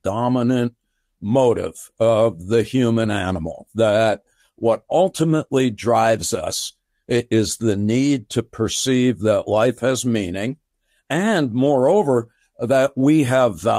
dominant motive of the human animal that what ultimately drives us is the need to perceive that life has meaning and moreover that we have